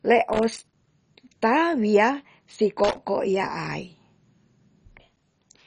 leos ta, wia si ko'ko yaai.